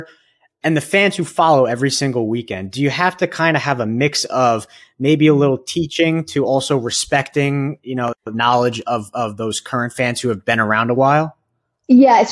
and the fans who follow every single weekend? Do you have to kind of have a mix of maybe a little teaching to also respecting, you know, the knowledge of of those current fans who have been around a while? Yeah, it's